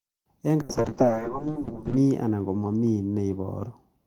Eng' kasarta ag'e ko much ko mii anan komamii he ibaru